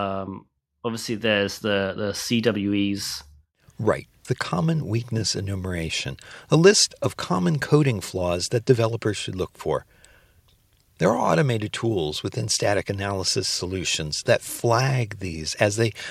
Um, obviously, there's the, the CWEs. Right, the common weakness enumeration, a list of common coding flaws that developers should look for. There are automated tools within static analysis solutions that flag these as they